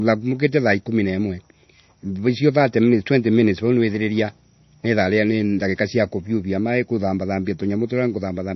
ciana ciakutondu niwa igire, uirumane, uringaringe maru, no niwe watumire kuringaringa mau maru nundu niwe werigirwe, ukiira, ukiona nirako ugatura wikari uguo.